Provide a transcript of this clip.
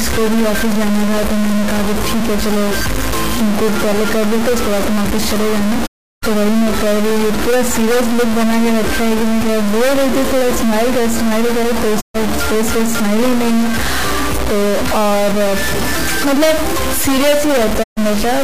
इसको भी ऑफिस जाना था तो मैंने कहा कि ठीक है चलो तुमको पहले कर देते उसके बाद तुम ऑफिस चले जाना तो वही मैं कर रही हूँ पूरा सीरियस लुक बना के रखा है कि मैं क्या बोल रही थी थोड़ा स्माइल कर स्माइल कर तो इसका फेस वेस स्माइल ही नहीं है तो और मतलब सीरियस ही रहता हमेशा